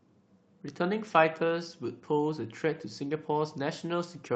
returning fighters would pose a threat to Singapore's national